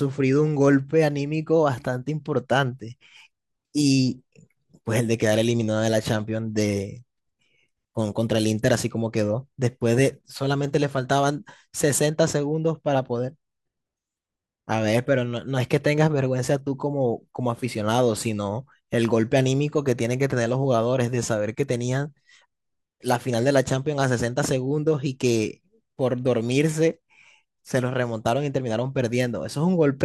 sufrido un golpe anímico bastante importante. Y pues el de quedar eliminado de la Champions de, con, contra el Inter, así como quedó. Después de solamente le faltaban 60 segundos para poder. A ver, pero no, no es que tengas vergüenza tú como, como aficionado, sino el golpe anímico que tienen que tener los jugadores de saber que tenían la final de la Champions a 60 segundos y que por dormirse se los remontaron y terminaron perdiendo. Eso es un golpe